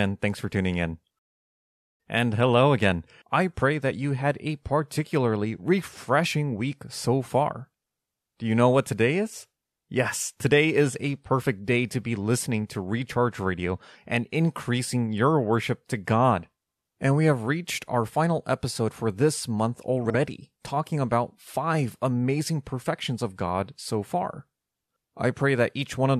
and thanks for tuning in. And hello again. I pray that you had a particularly refreshing week so far. Do you know what today is? Yes, today is a perfect day to be listening to Recharge Radio and increasing your worship to God. And we have reached our final episode for this month already, talking about five amazing perfections of God so far. I pray that each one of